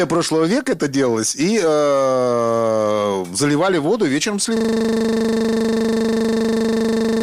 прошлого века это делалось, и э, заливали воду, вечером сливали, Кстати,